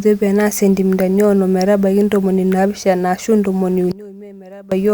Ethiopia naa sentimitai onom metabaiki ntomoni naapishana aashu tomoni uni omiet metabaiki